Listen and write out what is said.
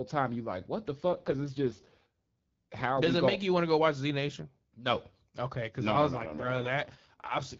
time you are like, "What the fuck?" Because it's just how does it go- make you want to go watch Z Nation? No. Okay, because no, I was no, like, no, bro, that I because